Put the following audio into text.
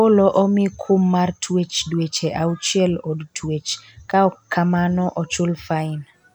Opollo omi kum mar twech dweche auchiel od twech ka ok kamano ochul fain